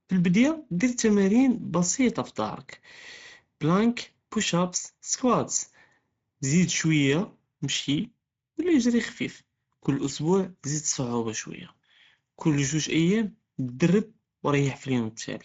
פי אלבדיה, דיר תמרין בסיסיה פי ד'הרכ, פלאנק, פושאפס, סקוואטס, זיד שוייה משי, ליג'רי ח'פיף, קול אסבוע זיד סעובאה שוייה, קול זוג איאם, דרב ו ריח פי אליום א-תאלת,